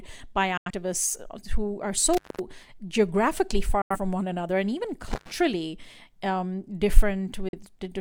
by activists who are so geographically far from one another and even culturally um, different with